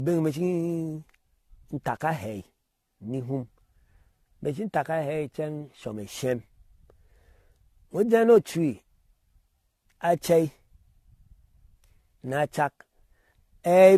ubige imee shin taka ahɛɛi nihum imee shin taka hɛi incɛŋ shom eshem iŋoo ujɛɛ ni ocui acei ni aca, aɛi